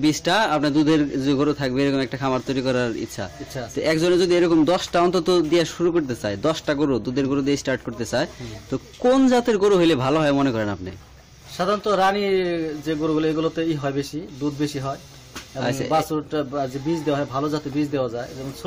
বিশটা আপনার দুধের যে গরু থাকবে এরকম একটা খামার তৈরি করার ইচ্ছা তো একজনে যদি এরকম দশটা অন্তত দিয়ে শুরু করতে চায় দশটা গরু দুধের গরু দিয়ে স্টার্ট করতে চায় তো কোন জাতের গরু হইলে ভালো হয় মনে করেন আপনি সাধারণত রানী যে গরুগুলো এগুলোতে ই হয় বেশি দুধ বেশি হয় আচ্ছা, বাছুরটা যে বীজ দেওয়া হয় ভালো জাতের বীজ দেওয়া যায় যেমন ছোট